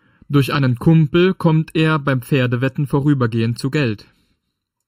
Durch einen Kumpel kommt er beim Pferdewetten vorübergehend zu Geld.